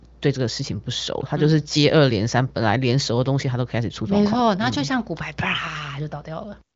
对这个事情不熟，他就是接二连三，本来连熟的东西他都开始出状况。没错，就像骨牌啪就倒掉了。